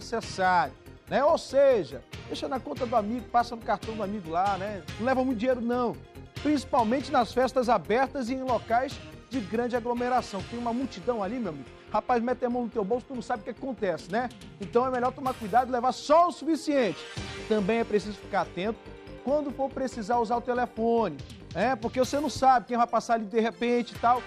necessária, né? Ou seja, deixa na conta do amigo, passa no cartão do amigo lá, né? Não leva muito dinheiro não, principalmente nas festas abertas e em locais de grande aglomeração. Tem uma multidão ali, meu amigo. Rapaz, mete a mão no teu bolso, tu não sabe o que acontece, né? Então é melhor tomar cuidado e levar só o suficiente. Também é preciso ficar atento quando for precisar usar o telefone. É, porque você não sabe quem vai passar ali de repente e tal.